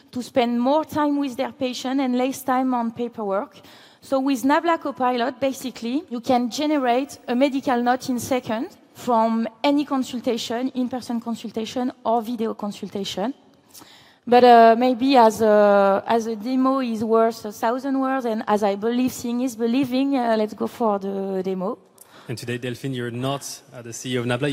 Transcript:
to spend more time with their patient and less time on paperwork. So with Nabla Copilot, basically, you can generate a medical note in seconds from any consultation, in-person consultation or video consultation. But uh, maybe as a, uh, as a demo is worth a thousand words, and as I believe seeing is believing, uh, let's go for the demo. And today, Delphine, you're not uh, the CEO of Nabla,